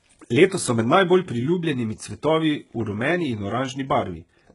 Letos so med najbolj priljubljenimi cvetovi v rumeni in oranžni barvi.